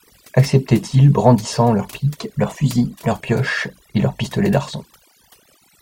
Acceptaient-ils, brandissant leurs piques, leurs fusils, leurs pioches et leurs pistolets d'arçon.